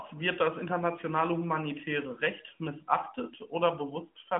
wird das internationale humanitäre Recht missachtet oder bewusst